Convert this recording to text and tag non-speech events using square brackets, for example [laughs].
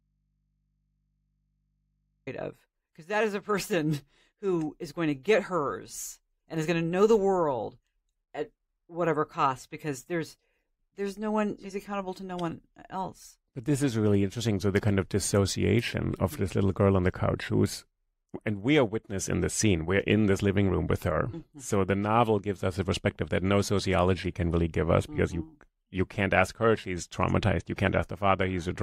afraid of because that is a person [laughs] who is going to get hers and is going to know the world at whatever cost because there's there's no one he's accountable to no one else but this is really interesting so the kind of dissociation of this little girl on the couch who's and we are witness in the scene we're in this living room with her mm-hmm. so the novel gives us a perspective that no sociology can really give us because mm-hmm. you you can't ask her she's traumatized you can't ask the father he's a